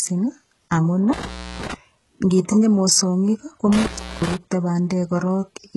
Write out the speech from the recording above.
mising' amun ngitinye mosongik komuch iburukte bandek korok